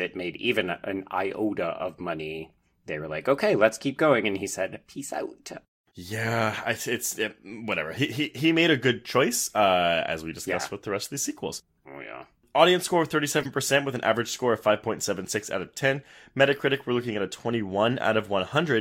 it made even an iota of money, they were like, "Okay, let's keep going." And he said, "Peace out." Yeah, it's it, eh, whatever. He, he he made a good choice, uh, as we discussed yeah. with the rest of these sequels. Oh yeah. Audience score of 37% with an average score of 5.76 out of 10. Metacritic, we're looking at a 21 out of 100,